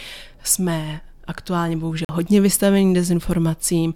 jsme aktuálně bohužel hodně vystavení dezinformacím